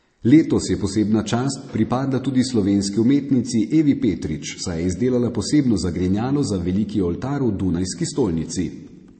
Letos je posebna čast pripadla tudi slovenski umetnici Evi Petrič, saj je izdelala posebno zagrinjalo za veliki oltar v dunajski stolnici.